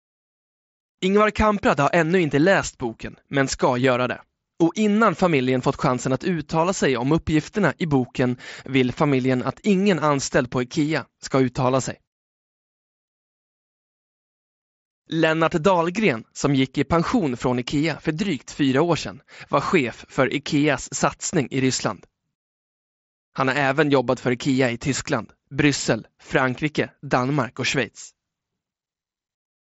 Ingvar Kamprad har ännu inte läst boken, men ska göra det. Och innan familjen fått chansen att uttala sig om uppgifterna i boken vill familjen att ingen anställd på IKEA ska uttala sig. Lennart Dahlgren, som gick i pension från IKEA för drygt fyra år sedan, var chef för IKEAs satsning i Ryssland. Han har även jobbat för IKEA i Tyskland, Bryssel, Frankrike, Danmark och Schweiz